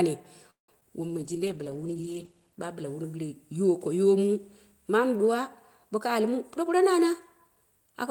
wom miu jindai bila wun ye ba bila wu gire koyomu. Mamu ɗuwa bo ka al muu puropuro nana